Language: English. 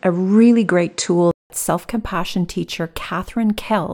a really great tool that self compassion teacher Catherine Kell